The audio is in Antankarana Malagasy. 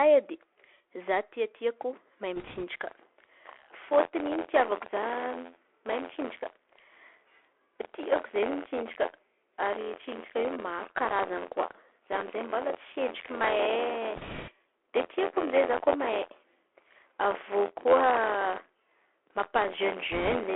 edy za tia mitsinjaka, fôtony ny hitiavako za mahay mitsinjaka tiako izen̈y mitsinjaka. Tsinjaka io maro Karazan̈y koa ary za amizay tsendriky mahey de tiako amy izey zako mahey. Avy eo koa mampazenizeny